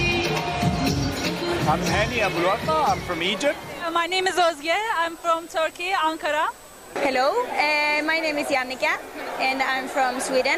I'm Hani Abulwafa. I'm from Egypt. Uh, my name is Ozge. I'm from Turkey, Ankara. Hello, uh, my name is Yannika, and I'm from Sweden,